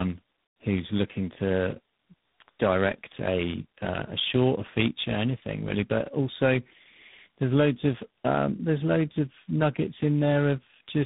who's looking to direct a uh, a short, a feature, anything really. But also, there's loads of um, there's loads of nuggets in there of